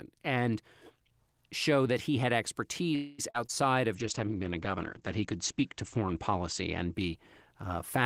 and show that he had expertise outside of just having been a governor, that he could speak to foreign policy and be uh,